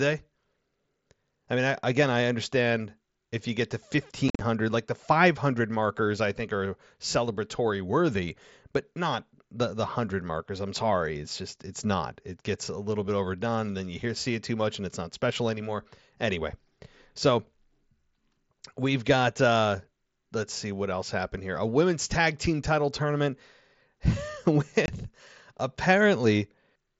they? I mean, I, again, I understand if you get to 1500, like the 500 markers, I think are celebratory worthy, but not the the hundred markers. I'm sorry, it's just it's not. It gets a little bit overdone. And then you hear see it too much, and it's not special anymore. Anyway, so we've got uh, let's see what else happened here. A women's tag team title tournament with Apparently,